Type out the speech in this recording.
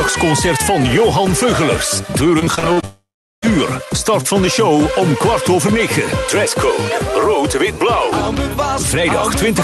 verjaardagsconcert van Johan Vugelers. Deuren gaan open uur. Start van de show om kwart over 9. Dresscode. Rood, wit, blauw. Vrijdag 20